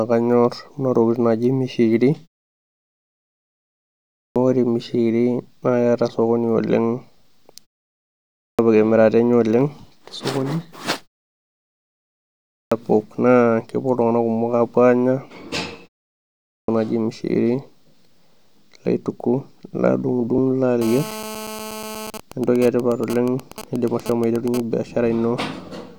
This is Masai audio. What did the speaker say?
kanyor Kuna tokiting naaji mishikiriamu ore mishikiri naa ketaa sakoni oleng, eisapuk emirata enye oleng tesokoni, naa kepuo iltunganak kumok apuo aanya tokiting naaji mishikiri ,kaitiku nadungudung nalo ayier entoki etipat oleng nindim ashomo aiterunyie biashara ino